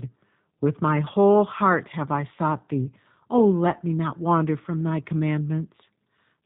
With my whole heart have I sought thee. O oh, let me not wander from thy commandments.